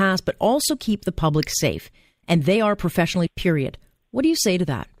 past, but also keep the public safe. And they are professionally Period. What do you say to that?